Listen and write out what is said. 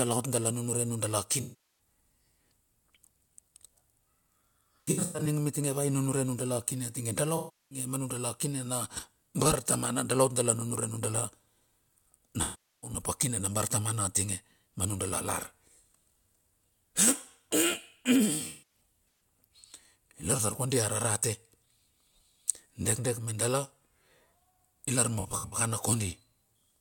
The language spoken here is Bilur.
dala ot dala nunure nu dala kine, kirta ning mitinge vai nunure nudale kine atinge. Dala atinge ma nundala kine na bartamana dala iot dala nunure nundala, na apa kine na bartamana tinge. Manudala lar larta kodi ararate dekdek medala, i lar ma pakapakana kodi.